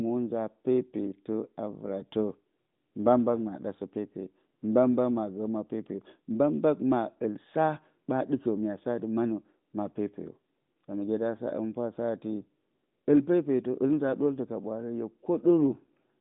mo za pepetɘ a vɨrɘtɘ mba-mba ma ɗa sɘ pepeye mba-mba ma gɘ ma pepeyo mba-mba ma hɨisa ɓa ɗɨko mya saa manɘ ma pepeyɘ lɘmɘnge da hɘmɘn pwa a saatɨ hɨl pepetɘ hɨl nza ɗoltɘ ka ɓwaare hye koɗɘrɘ